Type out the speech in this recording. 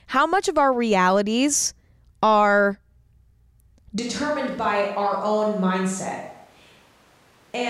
how much of our realities are determined by our own mindset. And